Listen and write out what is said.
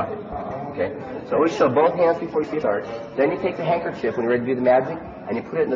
Okay? So always show both hands before you start. Then you take the handkerchief when you're ready to do the magic, and you put it in the